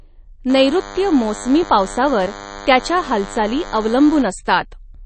नैर्ॠत्य मोसमी पावसावर त्याच्या हालचाली अवलंबून असतात.